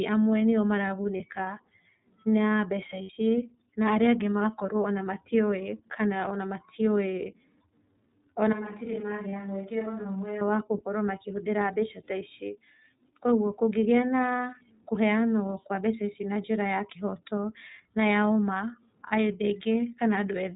amwe nĩo maragunĩka na mbeca ici na arĩa angĩ magakorwo ona matiũĩ kana ona matirĩ magĩa mweke ona ũmwe wa gũkorwo makĩhũthĩra mbeca ta ici. Koguo kũngĩgĩa na kũheyanwo kwa mbeca ici na njĩra ya kĩhoto na ya ũma ayuthi aingĩ kana andũ ethĩ